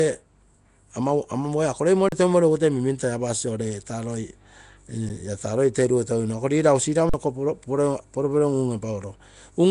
taa ako roi money teumoru minmintagui apasi ree ako leader egu siraumo egu problem renregui